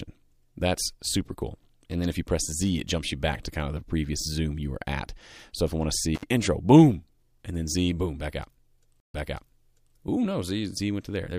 That's super cool. And then if you press Z, it jumps you back to kind of the previous zoom you were at. So if I want to see intro, boom, and then Z, boom, back out. Ooh, no, Z, Z went to there. There